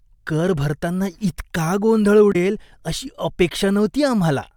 कर भरताना इतका गोंधळ उडेल अशी अपेक्षा नव्हती आम्हाला!